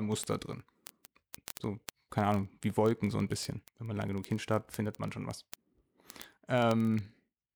Muster drin. So, keine Ahnung, wie Wolken so ein bisschen. Wenn man lange genug hinstarrt, findet man schon was. Ähm,